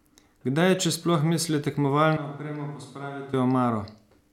Kdaj če sploh misli tekmovalno opremo pospraviti v omaro?